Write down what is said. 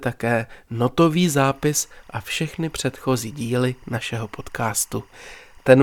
také notový zápis a všechny předchozí díly našeho podcastu. Ten